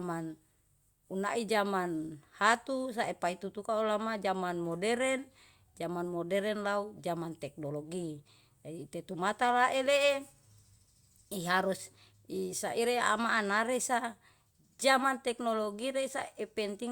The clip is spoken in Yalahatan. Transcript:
zaman unai zaman hatu saeupai tutuka olama zaman moderen, zaman moderen lau zaman teknologi. Jadi tetumata waelee, iharus isaire ama anaresa zaman teknologiresa ipenting